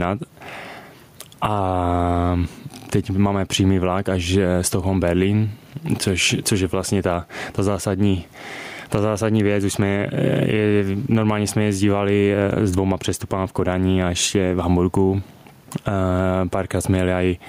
A teď máme přímý vlak až eh, toho Berlin, což, což je vlastně ta, ta zásadní ta zásadní věc, už jsme, eh, je, normálně jsme jezdívali s dvouma přestupama v Kodani a ještě v Hamburgu Párkrát jsme jeli aj e,